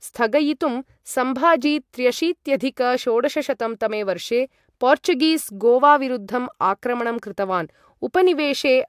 स्थगयितुं सम्भाजी त्र्यशीत्यधिक षोडशशतं तमे वर्षे पोर्चुगीस् गोवाविरुद्धम् आक्रमणं कृतवान्, उपनिवेशे